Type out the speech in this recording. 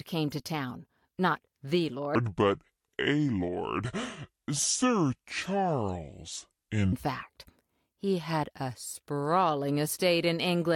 came to town, not the lord, but a lord, Sir Charles, in fact. He had a sprawling estate in England,